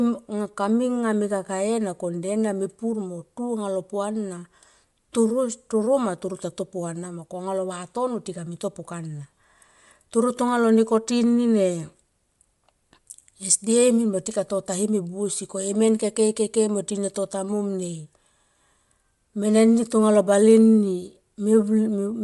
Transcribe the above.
nga me kaka e na ko nde na mepur mo tu alo puhana. Toro ma toro tota to puhana ma. Ko alo vatono ti kame to pukan na. Toro tonga lon nekoti ne sda min mo tika tota him e buo si. Ko emen kekei kekei mo ti na tota mom ne mene ni tonga lo bale ni me vli,